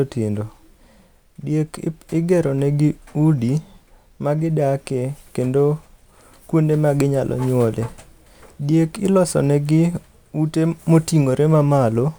tindo. Diek igeronegi udi ma gidake kendo kuonde ma ginyalo nyuole. Diek ilosonegi ute moting'ore mamalo